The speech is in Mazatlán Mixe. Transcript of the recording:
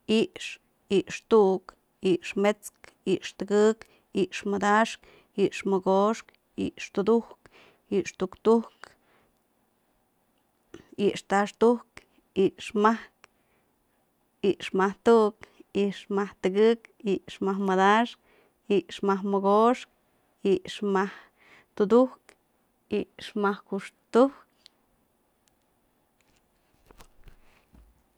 i'ixë, i'ixë tu'uk, i'ixë mets'kë, i'ixë tëkëk, i'ixë madaxkë, i'ixëmogoxkë, i'ixë tudujkë, i'ixë tuktujk, i'ixë taxtujk, i'ixë majkë, i'ixë majkë tu'uk, i'ixë majkë tu'uk tëkëk, i'ixë majkë madaxkë, i'ixë majkë mokoxkë, i'ixë majkë tudujkë, i'ixë majkë juxtujkë.